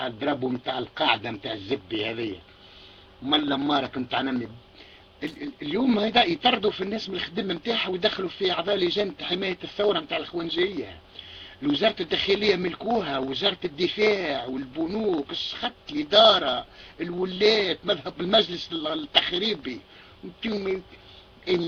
الضرب ونتاع القاعدة نتاع الزبي هذيا مال مارك نتاع نمي اليوم هذا يطردوا في الناس من الخدمة نتاعها ويدخلوا في أعضاء لجان حماية الثورة نتاع الخوانجية الوزارة الداخلية ملكوها وزارة الدفاع والبنوك الشخط الإدارة الولاة مذهب المجلس التخريبي